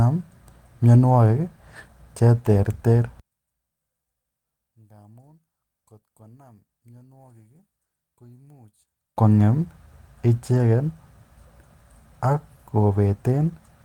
mionwokik cheterter ndamun ngot konam mionwokik ko imuch kongem icheket ak kobeten